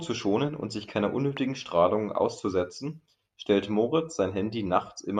zu schonen und sich keiner unnötigen Strahlung auszusetzen, stellt Moritz sein Handy nachts immer